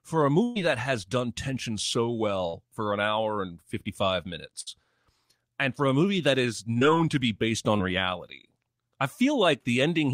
for a movie that has done tension so well for an hour and 55 minutes, and for a movie that is known to be based on reality, I feel like the ending